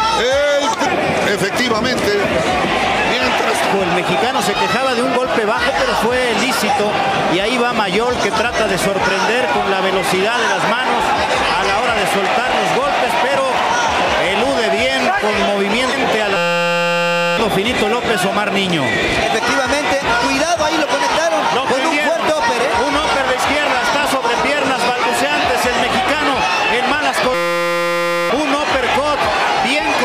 efectivamente, el mexicano se quejaba de un golpe bajo, pero fue lícito. Y ahí va Mayor que trata de sorprender con la velocidad de las manos a la hora de soltar los golpes, pero elude bien con movimiento a la Ricardo Finito López Omar Niño. Efectivamente, cuidado